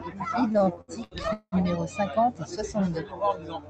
identiques numéros cinquante et soixante-deux.